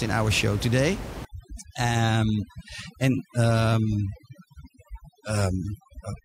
in our show today. Um, and um, um, uh,